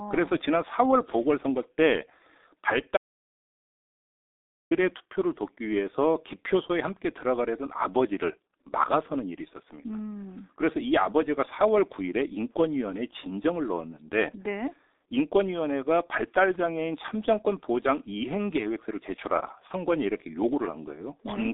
그래서 지난 4월 보궐선거 때 발달 아들의 투표를 돕기 위해서 기표소에 함께 들어가려던 아버지를 막아서는 일이 있었습니다. 음. 그래서 이 아버지가 4월 9일에 인권위원회에 진정을 넣었는데 네. 인권위원회가 발달장애인 참정권 보장 이행 계획서를 제출하라 선관위 에 이렇게 요구를 한 거예요. 네.